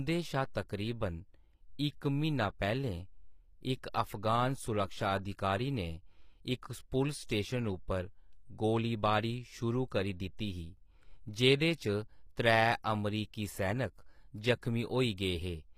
उं’दे शा तकरीबन इक म्हीना पैह्‌लें, इक अफगान सुरक्षा अधिकारी ने इक पुलस स्टेशन उप्पर गोलीबारी शुरू करी दित्ती ही, जेह्दे च त्रै अमरीकी सैनिक जख्मी होई गे हे